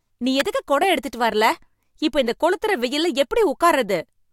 நீ எதுக்கு கொடை எடுத்துட்டு வரல? இப்ப இந்தக் கொளுத்துற வெயில்ல எப்படி உக்கார்றது ?